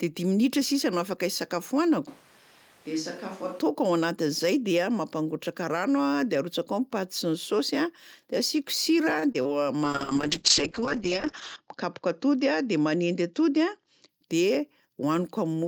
de dimy minitra sisa no afaka hisakafoanako de sakafo ataoko ao anatin'zay dia mampangotraka rano aho a de arotsako ao ny paty sy ny saosy a de asiako sira de ma-mandritr'zay koa dia mikapoka atody a de manendy atody a, de hohanino am'mofo